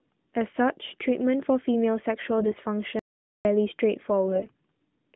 as such treatment for female sexual dysfunction rarely straightforward